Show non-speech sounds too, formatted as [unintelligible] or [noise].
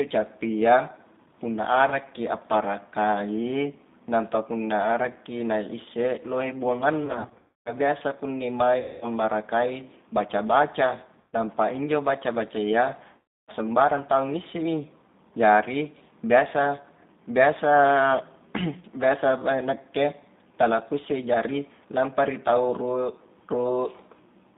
capia, punna arakki apparakai, nampa punna arakki na isse lohe buanganna ka biasa kunni mae marakai baca-baca, nampa injo baca-bacaiyya sembarang tau ngisse i, jari biasa-biasa biasa nakke tala kuisse i, jari nampa ri tau [unintelligible]